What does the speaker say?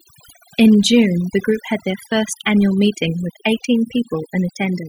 In June the group had their first Annual Meeting with eighteen people in attendance.